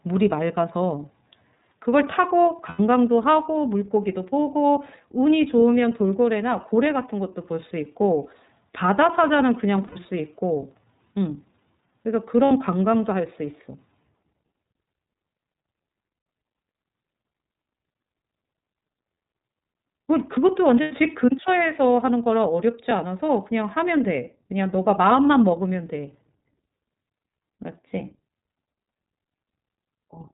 물이 맑아서. 그걸 타고 관광도 하고 물고기도 보고 운이 좋으면 돌고래나 고래 같은 것도 볼 수 있고 바다 사자는 그냥 볼 수 있고 음. 그래서 그런 관광도 할 수 있어. 그- 그것도 완전 집 근처에서 하는 거라 어렵지 않아서 그냥 하면 돼. 그냥 너가 마음만 먹으면 돼. 알았지? 어,